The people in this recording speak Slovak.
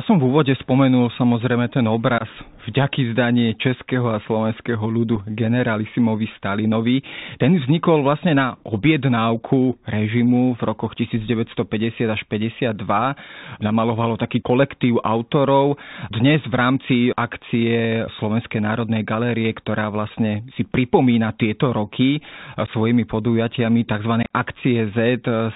som v úvode spomenul samozrejme ten obraz vďaky zdanie českého a slovenského ľudu generalisimovi Stalinovi. Ten vznikol vlastne na objednávku režimu v rokoch 1950 až 52. Namalovalo taký kolektív autorov. Dnes v rámci akcie Slovenskej národnej galérie, ktorá vlastne si pripomína tieto roky svojimi podujatiami tzv. akcie Z, sa